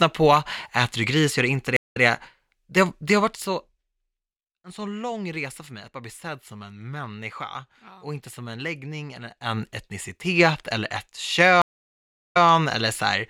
på. Äter du gris, gör du inte det? Det, det har varit så, en så lång resa för mig att bara bli sedd som en människa ja. och inte som en läggning eller en etnicitet eller ett kön eller så här,